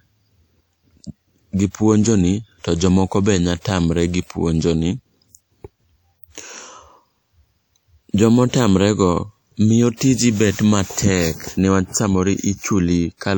gi puonjoni to jomoko be nya tamre gi puonjoni. Jomotamre go miyo tiji bet matek niwach samoro ichuli